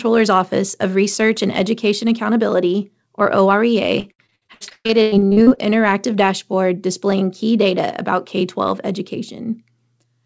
Comptroller's Office of Research and Education Accountability, or OREA, has created a new interactive dashboard displaying key data about K 12 education.